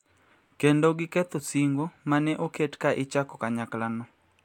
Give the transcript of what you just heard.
Kendo giketho singo ma ne oket ka ne ichako kanyaklano